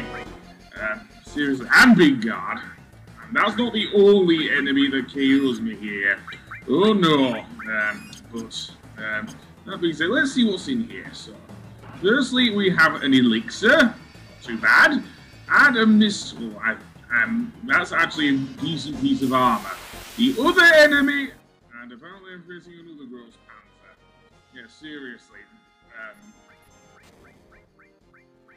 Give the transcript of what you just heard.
Uh, seriously, and Big Guard. And that's not the only enemy that kills me here. Oh no. Um, but um, that being said, let's see what's in here. So, firstly, we have an elixir. Too bad. And a mist. Oh, I, um, that's actually a decent piece of armor. The other enemy and apparently I'm embracing another girl's panther. Yeah, seriously. Um,